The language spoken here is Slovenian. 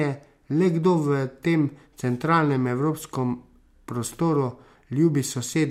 le kdo v tem centralnem evropskem prostoru ljubi soseda,